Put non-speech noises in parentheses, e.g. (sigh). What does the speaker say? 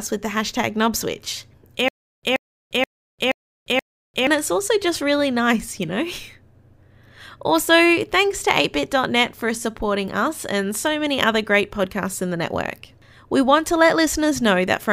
us with the hashtag knobswitch. Every and it's also just really nice, you know? (laughs) also, thanks to atebit.net for supporting us and so many other great podcasts in the network we want to let listeners know that from